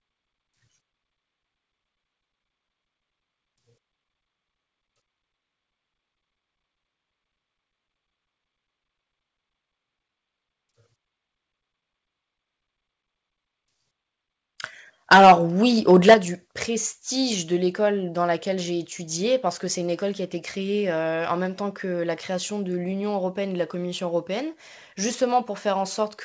Alors oui, au-delà du prestige de l'école dans laquelle j'ai étudié, parce que c'est une école qui a été créée euh, en même temps que la création de l'Union européenne et de la Commission européenne, justement pour faire en sorte que